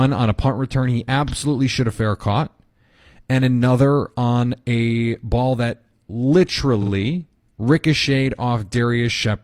on a punt return he absolutely should have fair caught, and another on a ball that literally ricocheted off Darrius